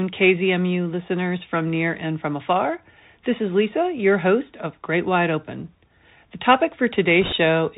KZMU listeners from near and from afar. This is Lisa, your host of Great Wide Open. The topic for today's show